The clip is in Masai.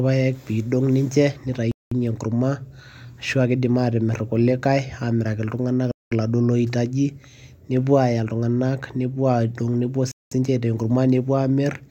irpaek, pee eidong' ninche, nitayunye enkurama, ashu aaa kidim aatimir irkulikae, aamiraki iltunganak iladuoo loitaji, nepuo aaaya iltunganak nepuo aitaa enkurma nepuo aamir